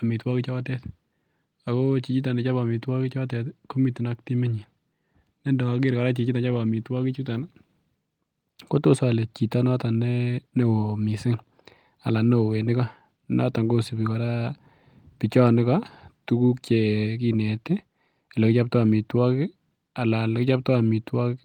amitwogik chotet ako chito nechobe amitwogik chotet komiten ak timit nyin ne ndoker kora chichi chobe amitwogik chuton ih ko tos ole chito noton neoo missing anan neoo en igo noton kosibi kora bichon igo tuguk chekineti elekichoptoo amitwogik ih ana elekichoptoo amitwogik